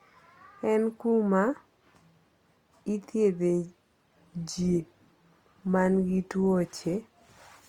en kuma ithiedhe ji man gi tuoche